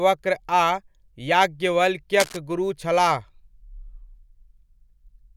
आ याज्ञवल्क्यक गुरु छलाह।